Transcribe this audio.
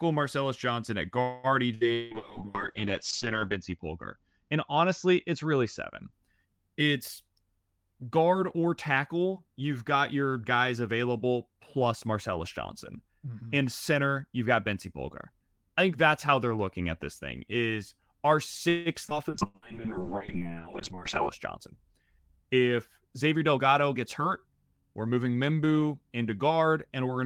Marcellus Johnson, at guard EJ Ndoma-Ogar, and at center Bence Polgar. And honestly, it's really seven. It's guard or tackle, you've got your guys available plus Marcellus Johnson. Mm-hmm. And center, you've got Bence Polgar. I think that's how they're looking at this thing is our sixth offensive lineman right now is Marcellus Johnson. If Xavier Delgado gets hurt, we're moving Membou into guard and we're going